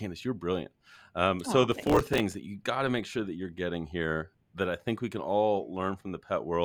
Candace, you're brilliant. Um, oh, so the thanks. four things that you got to make sure that you're getting here that I think we can all learn from the pet world